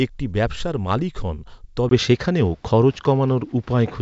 একটি ব্যবসার মালিক হন, তবে সেখানেও খরচ কমানোর উপায়